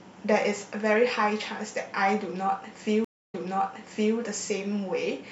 there is a very high chance that I do not feel the same way